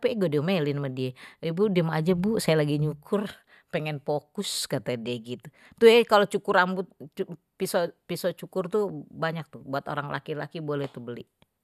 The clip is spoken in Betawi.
gua diomelin sama dia ibu diem aja bu saya lagi nyukur pengen fokus kata dia gitu tuh kalau cukur rambut pisau pisau cukur tuh banyak tuh buat orang laki-laki boleh beli.